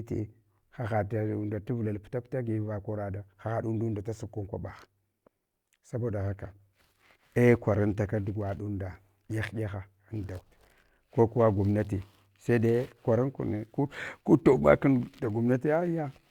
haɗ tunda tavla puta puta gi va koraɗa ha undunda da su ka an kwaɓagh. Saboda haka, ei kwaran taka tu gwaɗunda ɗyak ɗyaka anda kokuwa gwamnati aya